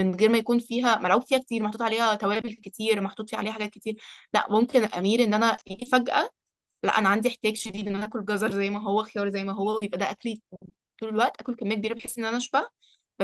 من غير ما يكون فيها ملعوب فيها كتير محطوط عليها توابل كتير محطوط فيها عليها حاجات كتير لا ممكن اميل ان انا يجي فجاه لا انا عندي احتياج شديد ان انا اكل جزر زي ما هو خيار زي ما هو ويبقى ده اكلي طول الوقت اكل كميه كبيره بحيث ان انا اشبع